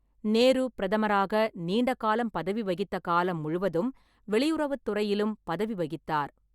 நேரு பிரதமராக நீண்ட காலம் பதவி வகித்த காலம் முழுவதும், வெளியுறவுத் துறையிலும் பதவி வகித்தார்.